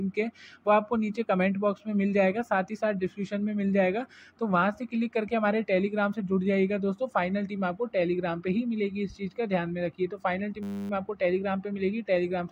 link है वो आपको नीचे कमेंट बॉक्स में मिल जाएगा साथ ही साथ डिस्क्रिप्शन में मिल जाएगा तो वहाँ से क्लिक करके हमारे टेलीग्राम से जुड़ जाइएगा दोस्तों फाइनल टीम आपको टेलीग्राम पर ही मिलेगी इस चीज़ का ध्यान ध्यान में रखिए तो फाइनल टीम आपको टेलीग्राम पर मिलेगी टेलीग्राम से